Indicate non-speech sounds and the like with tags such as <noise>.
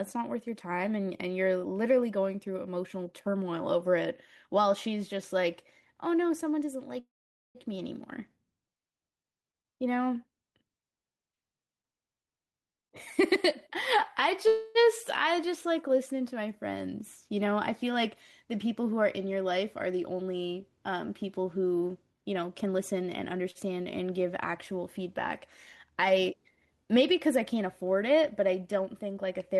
that's not worth your time and and you're literally going through emotional turmoil over it while she's just like, "Oh no, someone doesn't like me anymore." You know? <laughs> I just I just like listening to my friends. You know, I feel like the people who are in your life are the only um people who, you know, can listen and understand and give actual feedback. I Maybe because I can't afford it, but I don't think like a